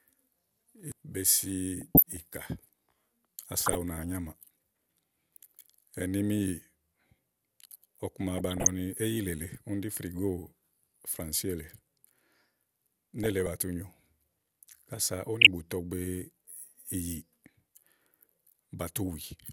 ígb be si ìkà ása ù nàáá nyamàà ɛ̀ni miyìì ɔkuma ba nɔ ni éyìlè lèe úni ɖí frìgóò frànsíì èle nélèe batu nyo kása ówò nì bùtɔgbe ìyì bàa tu wì